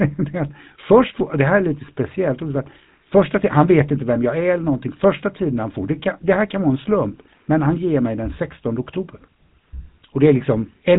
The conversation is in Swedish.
är, är att först, det här är lite speciellt, första han vet inte vem jag är eller någonting, första tiden han får, det, kan, det här kan vara en slump, men han ger mig den 16 oktober. Och det är liksom en